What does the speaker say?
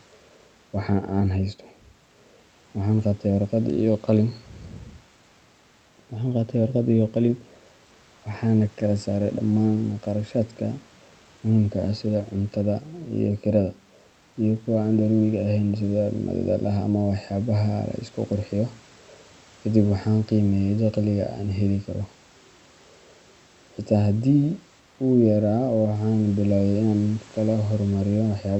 waxa aan haysto. Waxaan qaatay warqad iyo qalin, waxaana kala saaray dhammaan kharashaadka muhiimka ah sida cuntada iyo kirada, iyo kuwa aan daruuriga ahayn sida madadaalada ama waxyaabaha la isku qurxiyo. Kadib waxaan qiimeeyay dakhliga aan heli karo, xitaa haddii uu yaraa, waxaanan biloway inaan kala hormariyo waxyaabaha